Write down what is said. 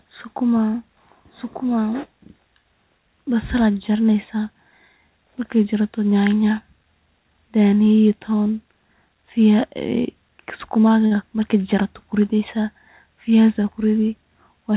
sukuma sukuma basal ayaay jarjaranaysaa. Marka aad jarato nyanya, daaniyo iyo toon sukumaaga marka aad jarjarato ku ridaysa, viazi ayaa ku ridi, waa